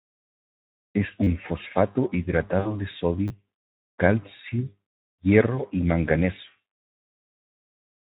Es un fosfato hidratado de sodio, calcio, hierro y manganeso.